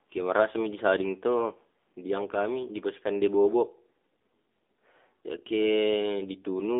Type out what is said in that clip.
masaring marasani diangkat to na dipirasai kandena sibawa bobo, jakie di tunu